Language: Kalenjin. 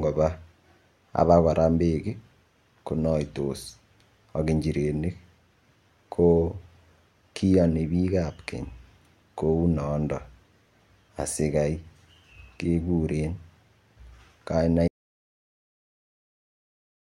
ngoba abakoram beek konoitos ak inchirenik ko kiyoni bikab Keny kou mondo asikai kekuren kainaikab